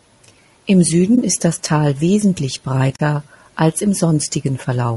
Im Süden ist das Tal wesentlich breiter als im sonstigen Verlauf.